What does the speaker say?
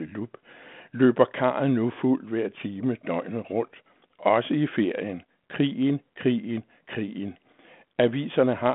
Guadeloupe, løber karret nu fuld hver time døgnet rundt, også i ferien. Krigen, krigen, krigen. Aviserne har